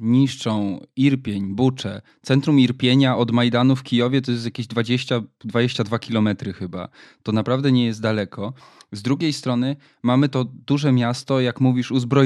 niszczą Irpień, Bucze. Centrum Irpienia od Majdanu w Kijowie to jest jakieś 20-22 kilometry chyba. To naprawdę nie jest daleko. Z drugiej strony mamy to duże miasto, jak mówisz, uzbrojone,